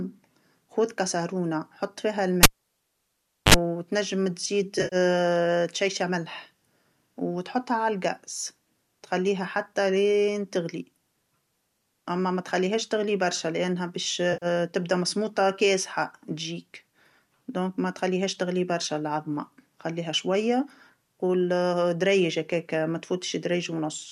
خوذ كاسرونه حط فيها الما وتنجم تزيد تشيشه ملح وتحطها على الغاز، تخليها حتى لين تغلي، أما ما تخليهاش تغلي برشا لأنها باش تبدا مسموطه كاسحه تجيك، دونك ماتخليهاش تغلي برشا العظمه، خليها شويه و دريج هكاكا ماتفوتش دريج ونص.